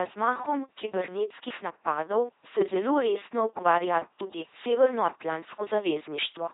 razmahom kibernetskih napadov se zelo resno ukvarja tudi severnoatlantsko zavezništvo.